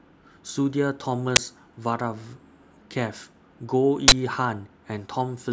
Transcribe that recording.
Sudhir Thomas Vadaketh Goh Yihan and Tom